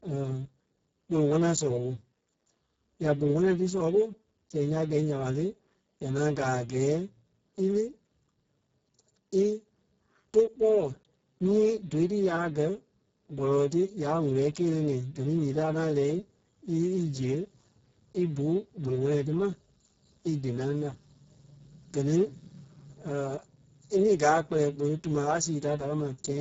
kpolo ŋwana sɔlɔ ɓo. Ya kpolo ŋwana ti sɔlɔ ɓo zɛŋ ya gɛi nya ɓa le, ya ŋaŋ gaa a gɛɛ í lí í tóu kpɔ́lɔ nyii tou ti ya gɛ̀ kpɔ́lɔɔ ti ya wúlɔ kele ŋ̀ɛi. Gɛ ni nyíti a ŋaŋ lɛ́ɛ í lí í ziɣe í bú kpolo ŋwana ti ma í dínaŋ la. Gɛ ni e ní káa a kpɛlɛɛ kpolo tuma sii da da kɛ̀ ma tɛ̃ɛ̂